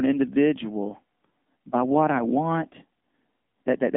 an individual by what I want? That, that, that,